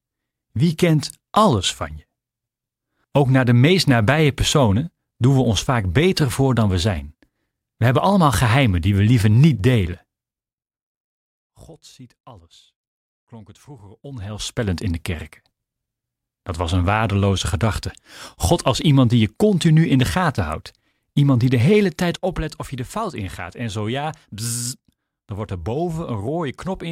Wie kent alles van je? Ook naar de meest nabije personen doen we ons vaak beter voor dan we zijn. We hebben allemaal geheimen die we liever niet delen. God ziet alles, klonk het vroeger onheilspellend in de kerken. Dat was een waardeloze gedachte. God als iemand die je continu in de gaten houdt. Iemand die de hele tijd oplet of je de fout ingaat. En zo ja, dan wordt er boven een rode knop